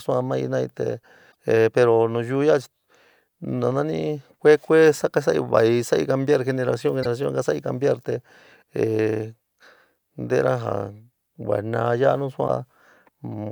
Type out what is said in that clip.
suan mai jinaí te pero nayu yaa chi nanani kué kué saka sa'í sa'í cambiar generación generación na saí cambiar te te nteéna ja kua naá yaa nu suan sa'a